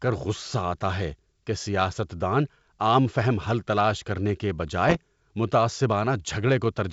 کر غصہ آتا ہے کہ سیاست دان عام فہم حل تلاش کرنے کے بجائے متعصبانہ جھگڑے کو